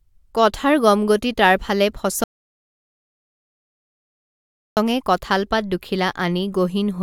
কথাৰ গমগতি তাৰ ফালে ফচঙে কঁঠাল পাত দুখিলা আনি গহীন